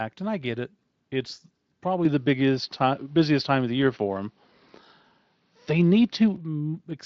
packed and I get it. It's probably the biggest time busiest time of the year for them. They need to m-